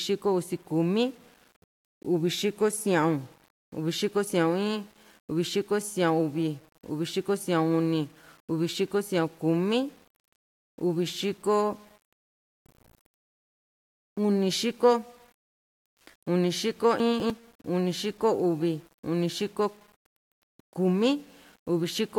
xiko usi kumi uvi xiko sia´un uvi xiko sia´un in uvi xiko sia´un uvi uvi xiko sia´un uni uvi xiko sia´un kumi uvi xiko uni xiko uni xiko in uni xiko uvi uni xiko uni uni xiko kumi uvi xiko